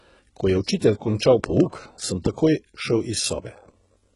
Ko je učitelj končal pouk, sem takoj šel iz sobe.